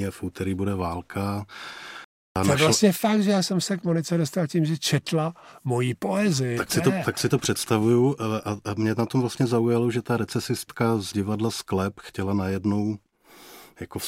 a v úterý bude válka. To je vlastně fakt, že já jsem se k Monice dostal tím, že četla moji poezi. Tak, si to, tak si to představuju a, a mě na tom vlastně zaujalo, že ta recesistka z divadla Sklep chtěla najednou jako v